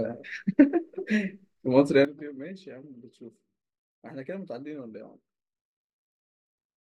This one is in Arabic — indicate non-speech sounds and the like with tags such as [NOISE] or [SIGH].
[LAUGHS] في مصر يعني في ماشي يا عم بتشوف احنا كده متعدين ولا ايه يا عمر